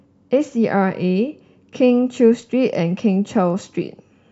A C R A Keng Cheow Street and Keng Cheow Street